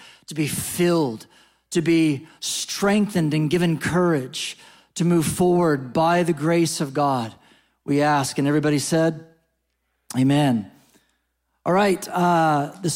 to be filled, to be strengthened and given courage to move forward by the grace of God. We ask. And everybody said, Amen. All right, uh, this